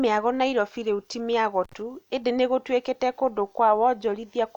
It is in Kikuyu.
mĩago Nairobi rĩu to mĩago tu, ĩndi nĩgũtwĩkĩte kũndũ kwa wonjorithia